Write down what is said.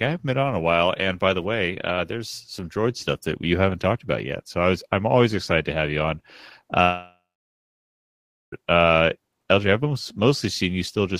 I haven't been on a while, and by the way, uh, there's some droid stuff that you haven't talked about yet. So I was, I'm always excited to have you on. it, uh, LJ, I've mostly seen you still just